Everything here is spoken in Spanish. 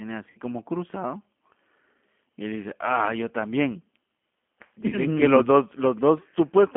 así como cruzado. Y le dice, ah, yo también. Dicen que los dos, los dos,